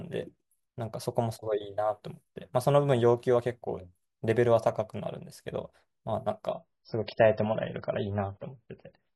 んで、なんかそこもすごいいいなと思って、まあその分要求は結構レベルは高くなるんですけど、まあなんかすごい鍛えてもらえるからいいなと思ってて。